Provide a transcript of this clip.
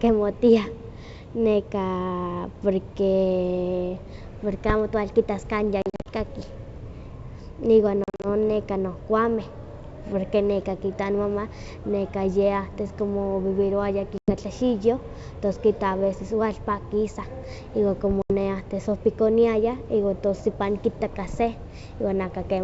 ke mohtia, neka porque porque amo tiwalkitas, kan yayakahki, iwan nonon neka noh kwameh, porque neka kihtowa nomama neka ye ahtes vivirowa neka tlaxihyoh, tos kihtowa a veces walpankisah, iwa como ne antes ompa ik oniaya iwa tos sipa nikitaka se, iwa aka ke